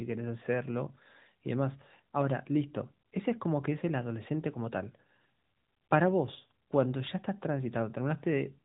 si querés hacerlo y demás. Ahora, listo. Ese es como que es el adolescente como tal. Para vos, cuando ya estás transitado, terminaste